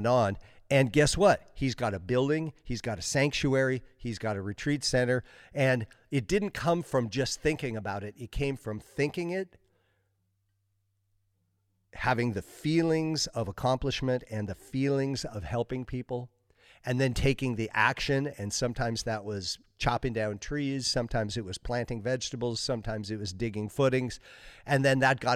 and on. And guess what? He's got a building, he's got a sanctuary, he's got a retreat center. And it didn't come from just thinking about it, it came from thinking it having the feelings of accomplishment and the feelings of helping people, and then taking the action. And sometimes that was chopping down trees, sometimes it was planting vegetables, sometimes it was digging footings. And then that got